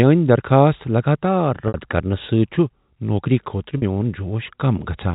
میٲنۍدرخاست لگاتار رد کرنہٕ سۭتۍ چُھ نوکری خٲطرٕ میٛون جوش کم گژھان۔